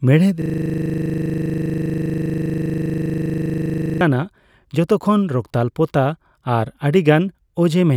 ᱢᱮᱬᱦᱮᱫ ᱞᱮᱠᱟᱱᱟᱜ ᱡᱷᱚᱛᱚ ᱠᱷᱚᱱ ᱨᱚᱠᱛᱟᱞᱯᱚᱛᱟ ᱟᱨ ᱟᱹᱰᱤᱜᱟᱱ ᱚᱡᱮᱛ